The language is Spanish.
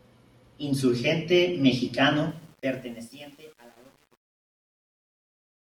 Insurgente mexicano perteneciente a la orden de San Juan de Dios.